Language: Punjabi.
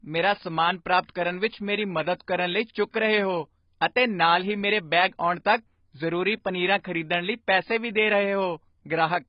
ਮੇਰਾ ਸਾਮਾਨ ਪ੍ਰਾਪਤ ਕਰਨ ਵਿੱਚ ਮੇਰੀ ਮਦਦ ਕਰਨ ਲਈ ਚੁੱਕ ਰਹੇ ਹੋ ਅਤੇ ਨਾਲ ਹੀ ਮੇਰੇ ਬੈਗ ਆਉਣ ਤੱਕ ਜ਼ਰੂਰੀ ਪਨੀਰਾਂ ਖ਼ਰੀਦਣ ਲਈ ਪੈਸੇ ਵੀ ਦੇ ਰਹੇ ਹੋ ਗ੍ਰਾਹਕ